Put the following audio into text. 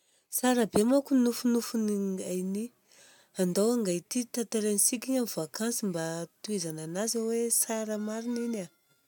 Tsara be manko i nofinofin'ingainy igny, andao angaity tanterahintsika igny amin'ny vacance mba hitohizana anazy hoe tsara marina igny an!